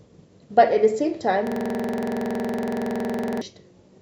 but at the same time changed